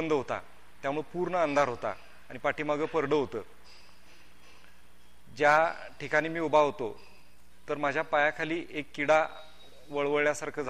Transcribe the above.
बंद होता त्यामुळे पूर्ण अंधार होता आणि पाठीमागं परडं होतं ज्या ठिकाणी मी उभा होतो तर माझ्या पायाखाली एक किडा वळवळल्यासारखं